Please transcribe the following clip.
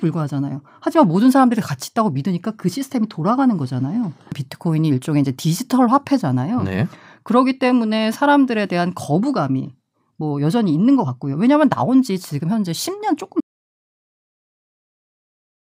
불과하잖아요. 하지만 모든 사람들이 가치 있다고 믿으니까 그 시스템이 돌아가는 거잖아요. 비트코인이 일종의 이제 디지털 화폐잖아요. 네. 그러기 때문에 사람들에 대한 거부감이 뭐 여전히 있는 것 같고요. 왜냐하면 나온 지 지금 현재 10년 조금